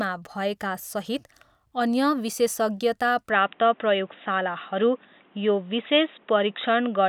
भएका सहित, अन्य विशेषज्ञताप्राप्त प्रयोगशालाहरू, यो विशेष परीक्षण